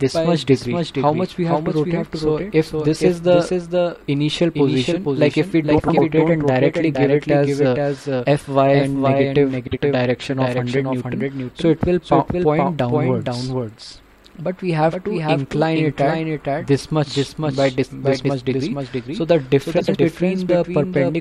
by this much degree how much we have to rotate so if this is the initial position like if we don't rotate and directly give it as uh, fy and negative direction of 100 newton so it will po point downwards but we have to incline it at this much by this, this much degree so the difference between the perpendicular